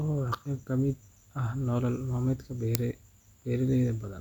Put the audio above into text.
Xooluhu waa qayb ka mid ah nolol maalmeedka beeraley badan.